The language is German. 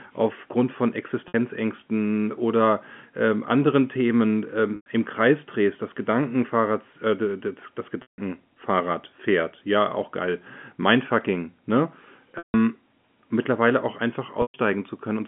aufgrund von Existenzängsten oder ähm, anderen Themen ähm, im Kreis drehst, das Gedankenfahrrad, äh, das Gedankenfahrrad fährt. Ja, auch geil. Mindfucking, ne? Ähm, mittlerweile auch einfach aussteigen zu können und